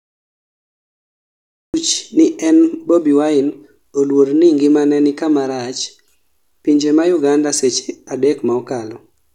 motuch ni en Bobi Wine oluor ni ngimane ni kama rach pinje ma Uganda seche adek ma okalo